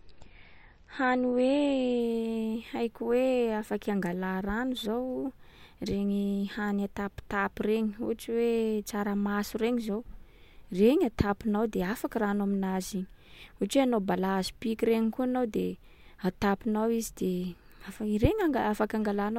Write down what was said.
Hany hoe haiko hoe afaky angalà rano zao: regny hany atapitapy regny. Ohatsy hoe tsaramaso regny zao, regny atapinao de afaky rano aminazy iny. Ohatry hoe anao balahazo piky regny koa anao de atapinao izy de afa- ireny anga- afaka angalanao